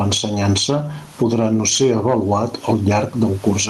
l'ensenyança podrà no ser avaluat al llarg del curs